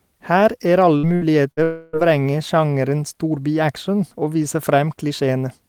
Her er alle muligheter vrenge sjangeren storby-action og vise frem klisjeene.